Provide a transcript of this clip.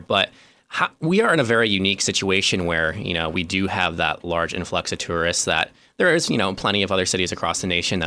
but how, we are in a very unique situation where you know we do have that large influx of tourists that there is you know plenty of other cities across the nation that